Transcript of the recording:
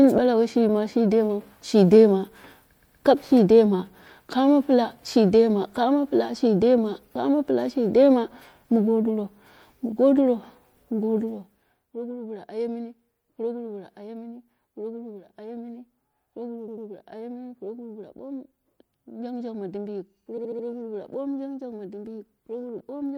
mini washi demai kap shi dema, ko kano pɨla shi dema, ko kamo pɨla shi dema, ko kamo pɨla shi dema mu godiro, mu godiro, mu godiro, proguru aye mini, proguru bila ayemini proguru bila ayemini, proguru bnila ayemini, proguru bila bomu jang jang ma dimbiyik, proguru bila bomu jang jang ma dimbiyik, proguru bomu